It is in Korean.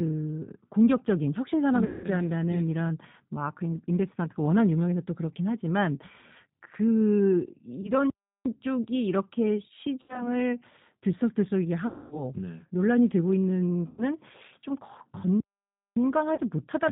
그 공격적인 혁신 산업에 투자한다는 네. 이런 마크 뭐 인베스트먼트가 워낙 유명해서 또 그렇긴 하지만 그 이런 쪽이 이렇게 시장을 들썩들썩이게 하고 네. 논란이 되고 있는 거는 좀 음. 건강하지 못하다라는